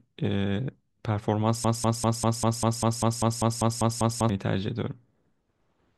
e, performans tercih ediyorum.